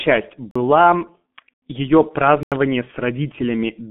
часть была ее празднование с родителями